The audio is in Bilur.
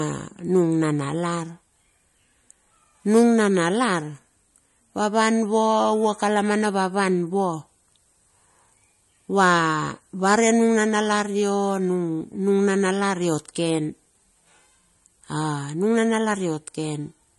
ma, nung nanalar. Nung nanalar, va van vua, u a kalamana va van vua, va. va re anung nanalar iot ken, a anung nanalar iot ken,